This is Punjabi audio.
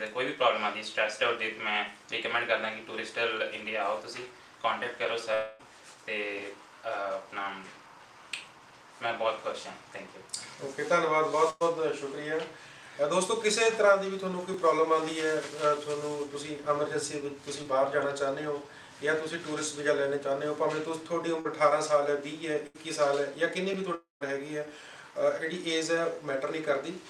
ਕੋਈ ਵੀ ਪ੍ਰੋਬਲਮ ਆਦੀ ਸਟ੍ਰੈਸਡ ਆਊਟ ਦੇ ਮੈਂ ਰეკਮੈਂਡ ਕਰਦਾ ਕਿ ਟੂਰਿਸਟਲ ਇੰਡੀਆ ਆਓ ਤੁਸੀਂ ਕੰਟੈਕਟ ਕਰੋ ਸਰ ਤੇ ਆਪਣਾ ਮੈਂ ਬਹੁਤ ਖੁਸ਼ ਹਾਂ ਥੈਂਕ ਯੂ ਓਕੇ ਧੰਨਵਾਦ ਬਹੁਤ ਬਹੁਤ ਸ਼ੁਕਰੀਆ ਦੋਸਤੋ ਕਿਸੇ ਤਰ੍ਹਾਂ ਦੀ ਵੀ ਤੁਹਾਨੂੰ ਕੋਈ ਪ੍ਰੋਬਲਮ ਆਉਂਦੀ ਹੈ ਤੁਹਾਨੂੰ ਤੁਸੀਂ ਐਮਰਜੈਂਸੀ ਵਿੱਚ ਤੁਸੀਂ ਬਾਹਰ ਜਾਣਾ ਚਾਹੁੰਦੇ ਹੋ ਜਾਂ ਤੁਸੀਂ ਟੂਰਿਸਟ ਵੀਜ਼ਾ ਲੈਣਾ ਚਾਹੁੰਦੇ ਹੋ ਭਾਵੇਂ ਤੁਸੀਂ ਤੁਹਾਡੀ ਉਮਰ 18 ਸਾਲ ਹੈ 20 ਹੈ 21 ਸਾਲ ਹੈ ਜਾਂ ਕਿੰਨੀ ਵੀ ਤੁਹਾਡੀ ਹੈਗੀ ਹੈ ਜਿਹੜੀ ਏਜ ਹੈ ਮੈਟਰ ਨਹੀਂ ਕਰਦੀ